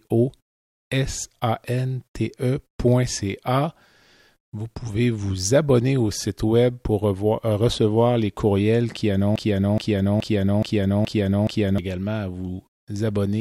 S-A-N-T-E.ca. E vous pouvez vous abonner au site web pour euh, recevoir les courriels qui annoncent également à vous abonner